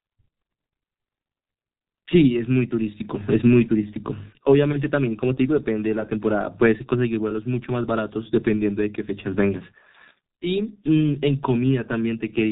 Sí, es muy turístico, es muy turístico. Obviamente también, como te digo, depende de la temporada. Puedes conseguir vuelos mucho más baratos dependiendo de qué fechas vengas. Y mm, en comida también te quería